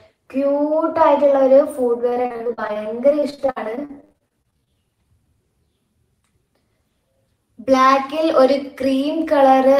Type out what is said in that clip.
ക്യൂട്ടായിട്ടുള്ള ഒരു food wear എനിക്ക് ഭയങ്കര ഇഷ്ടമാണ് ബ്ലാക്കിൽ ഒരു ക്രീം കളറ്